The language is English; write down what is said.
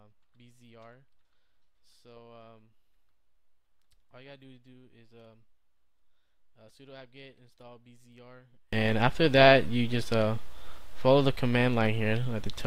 uh, BZR. So, um, all you gotta do, do is um, uh, sudo apt-get install BZR. And after that, you just uh, follow the command line here I have to tell